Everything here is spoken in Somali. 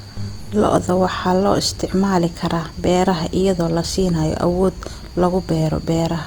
Lo'da waxaa loo isticmaali karaa beeraha iyadoo la siinayo awood lagu beero beeraha.